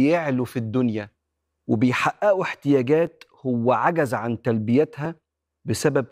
بيعلوا في الدنيا وبيحققوا احتياجات هو عجز عن تلبيتها بسبب